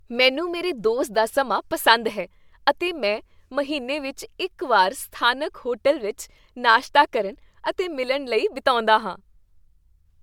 ਮੈਨੂੰ ਮੇਰੇ ਦੋਸਤ ਦਾ ਸਮਾਂ ਪਸੰਦ ਹੈ ਅਤੇ ਮੈਂ ਮਹੀਨੇ ਵਿੱਚ ਇੱਕ ਵਾਰ ਸਥਾਨਕ ਹੋਟਲ ਵਿੱਚ ਨਾਸ਼ਤਾ ਕਰਨ ਅਤੇ ਮਿਲਣ ਲਈ ਬਿਤਾਉਂਦਾ ਹਾਂ।